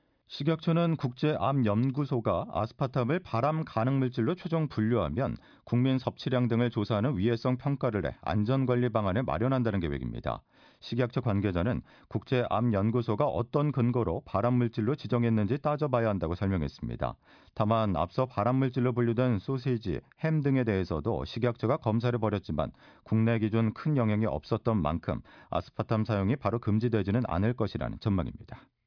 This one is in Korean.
식약처는 국제암연구소가 아스파탐을 발암 가능 물질로 최종 분류하면 국민 섭취량 등을 조사하는 위해성 평가를 해 안전관리 방안을 마련한다는 계획입니다. 식약처 관계자는 국제암연구소가 어떤 근거로 발암 물질로 지정했는지 따져봐야 한다고 설명했습니다. 다만 앞서 발암 물질로 분류된 소시지, 햄 등에 대해서도 식약처가 검사를 벌였지만 국내 기준 큰 영향이 없었던 만큼 아스파탐 사용이 바로 금지되지는 않을 것이라는 전망입니다.